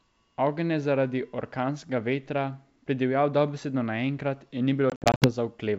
Ogenj je zaradi orkanskega vetra pridivjal dobesedno naenkrat in ni bilo časa za